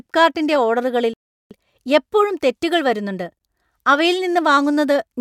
ഫ്ലിപ്പ്കാർട്ടിന്‍റെ ഓർഡറുകളിൽ എപ്പോഴും തെറ്റുകൾ വരുന്നുണ്ട് , അവയിൽ നിന്ന് വാങ്ങുന്നത്